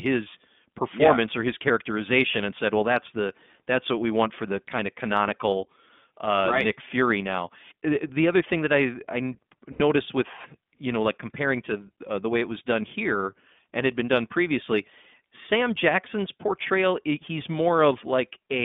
his performance yeah. or his characterization and said, well, that's the that's what we want for the kind of canonical uh, right. Nick Fury now. The other thing that I I noticed with you know like comparing to uh, the way it was done here and had been done previously, Sam Jackson's portrayal he's more of like